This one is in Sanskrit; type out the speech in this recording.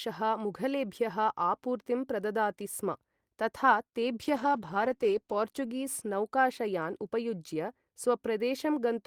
मुघलेभ्यः आपूर्तिं प्रददाति स्म, तथा तेभ्यः भारते पोर्चुगीस् नौकाशयान् उपयुज्य स्वप्रदेशं गन्तुं